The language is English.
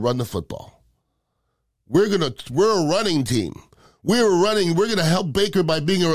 run the football? We're going to we're a running team. We're running. We're going to help Baker by being a